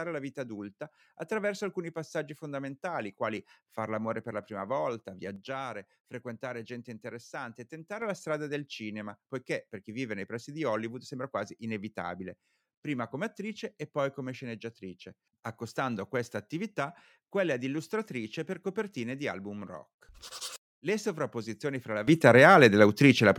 la vita adulta attraverso alcuni passaggi fondamentali, quali far l'amore per la prima volta, viaggiare, frequentare gente interessante e tentare la strada del cinema, poiché per chi vive nei pressi di Hollywood sembra quasi inevitabile prima come attrice e poi come sceneggiatrice, accostando a questa attività quella di illustratrice per copertine di album rock. Le sovrapposizioni fra la vita reale dell'autrice e la